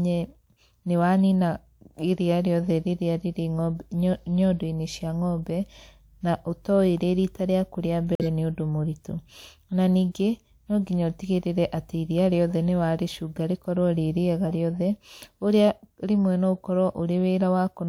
nĩ wanina iriia rĩothe rĩrĩa rĩrĩ ng'ombe nyondo-inĩ cia ng'ombe, na ũtoĩ rĩ rita rĩaku rĩa mbere nĩ ũndũ mũritũ. Na ningĩ no nginya ũtigĩrĩre atĩ iriia rĩothe nĩ warĩcunga rĩkorwo rĩ rĩega rĩothe, ũrĩa rĩmwe no ũkorwo ũrĩ wĩra wa